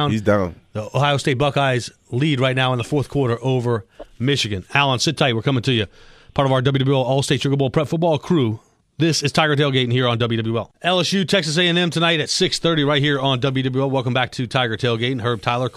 He's down. The Ohio State Buckeyes lead right now in the fourth quarter over Michigan. Alan, sit tight. We're coming to you. Part of our WWL All-State Sugar Bowl prep football crew. This is Tiger Tailgating here on WWL. LSU, Texas A&M tonight at 6.30 right here on WWL. Welcome back to Tiger Tailgating. Herb Tyler,